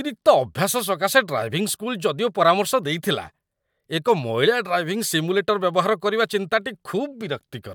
ଅତିରିକ୍ତ ଅଭ୍ୟାସ ସକାଶେ ଡ୍ରାଇଭିଂ ସ୍କୁଲ ଯଦିଓ ପରାମର୍ଶ ଦେଇଥିଲା, ଏକ ମଇଳା ଡ୍ରାଇଭିଂ ସିମୁଲେଟର ବ୍ୟବହାର କରିବା ଚିନ୍ତାଟି ଖୁବ୍ ବିରକ୍ତିକର।